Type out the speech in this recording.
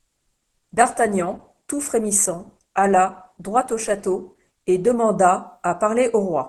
D'Artagnan, tout frémissant alla, droit au château et demanda à parler au roi.